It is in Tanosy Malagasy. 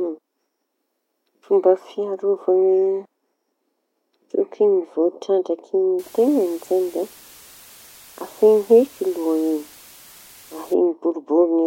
Fomba fiarovañy sokiñy vao trandraky ny teñany zañy da afeñiny eky lohañy iñy ahiañy boribory ny